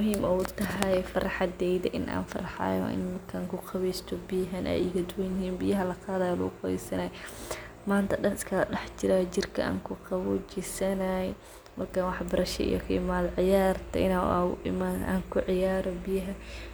muhim u tahay in farxadeyda in an farxayo an kuqubeysto biyahan ay igaduwanyihin biyaha laqaday oo laguqubesanay, manta dhan iskagadax jiray jirka kuqawojisanay manta dhan iskaga dax jiro manta dhan kudax bashalo